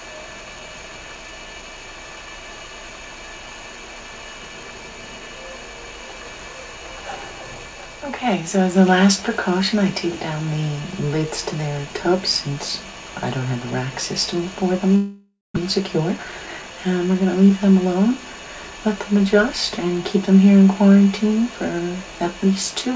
Okay, so as a last precaution, I take down the lids to their tubs since I don't have a rack system for them them secure. And um, we're going to leave them alone, let them adjust, and keep them here in quarantine for at least two